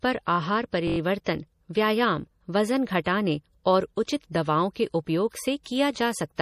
पर आहार परिवर्तन, व्यायाम, वजन घटाने और उचित दवाओं के उपयोग से किया जा सकता